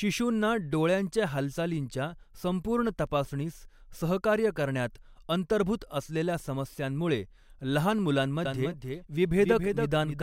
शिशूंना डोळ्यांच्या हालचालींच्या संपूर्ण तपासणीस सहकार्य करण्यात अंतर्भूत असलेल्या समस्यांमुळे, लहान मुलांमध्ये, विभेदक निदान